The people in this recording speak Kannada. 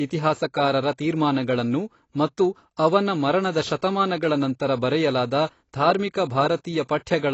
ಇತಿಹಾಸಕಾರರ ತೀರ್ಮಾನಗಳನ್ನು ಮತ್ತು ಅವನ ಮರಣದ ಶತಮಾನಗಳ ನಂತರ ಬರೆಯಲಾದ ಧಾರ್ಮಿಕ ಭಾರತೀಯ ಪಠ್ಯಗಳನ್ನು